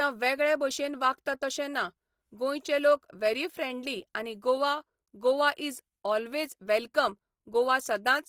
वेगळे बशेन वागता तशें ना. गोंयचे लोक वेरी फ्रेंडली आनी Goa Goa is always welcome Goa सदांच